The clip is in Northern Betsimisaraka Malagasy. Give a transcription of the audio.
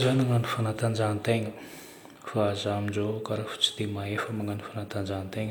za nagnano fanatanjahan-tegna fa za amin'izao karaha efa tsy dia mahefa magnano fanatanjahan-tegna